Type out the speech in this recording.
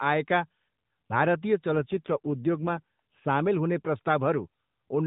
आएका भारतीय चलचित्र उद्योगमा सामेल हुने प्रस्तावहरू